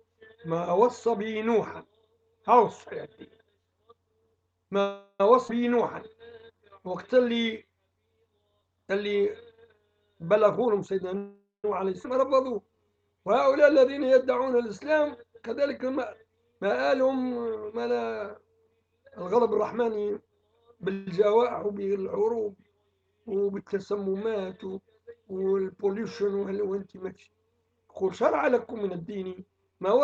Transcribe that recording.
ما وصى به نوحا أوصى يا الدين ما وصى به نوحا وقت اللي اللي بلغوهم سيدنا نوح عليه السلام رفضوه وهؤلاء الذين يدعون الإسلام كذلك ما قالهم ما لا الغضب الرحماني بالجوائح وبالعروب وبالتسممات والبوليوشن وانت ماشي قل شرع لكم من الدين ما